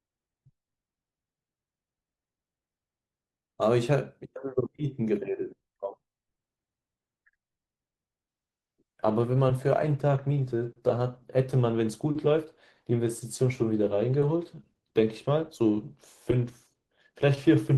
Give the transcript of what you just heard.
Aber ich habe ich hab über Mieten geredet. Aber wenn man für einen Tag mietet, da hat, hätte man, wenn es gut läuft, die Investition schon wieder reingeholt, denke ich mal. So fünf, vielleicht 400,